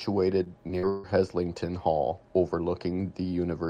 situated nearer Heslington Hall overlooking the University